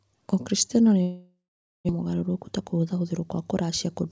Ũkristiano nĩ mogarũrũku, ta kũhũthahũthio kwa kũracia kũndũ